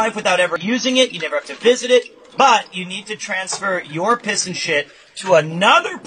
life without ever using it. You never have to visit it. But you need to transfer your piss and shit to another